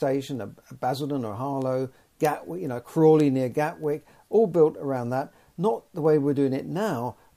station, a, a Basildon or Harlow, Gatwick, you know, Crawley near Gatwick, all built around that. Not the way we're doing it now,